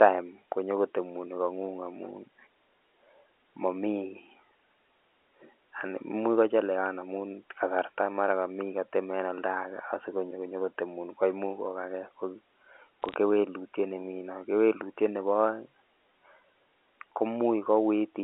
time konyokotemu nikongung amun momii imuch kochelewan amun kasarta mara komii koteme en oldage asikonyo konyo kotemun koimuch kogagee ko kewelutyet nemii non. Kewelutyet nebo oeng koimuch kouit